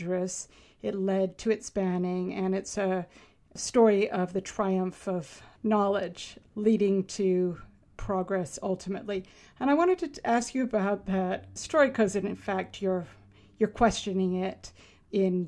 dangerous. It led to its banning, and it's a story of the triumph of knowledge leading to progress ultimately. And I wanted to ask you about that story because, in fact, you're you're questioning it in